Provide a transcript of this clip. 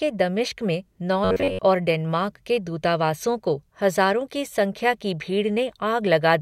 के दमिश्क में नॉर्वे और डेनमार्क के दूतावासों को हजारों की संख्या की भीड़ ने आग लगा